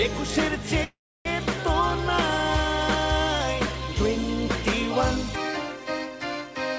একুশের চেতনায় twenty one